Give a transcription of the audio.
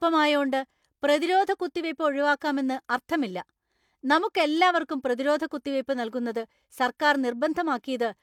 ചെറുപ്പമായോണ്ട് പ്രതിരോധ കുത്തിവയ്പ്പ് ഒഴിവാക്കാമെന്ന് അർത്ഥമില്ല. നമുക്കെല്ലാവർക്കും പ്രതിരോധ കുത്തിവയ്പ്പ് നൽകുന്നത് സർക്കാർ നിർബന്ധമാക്കീത്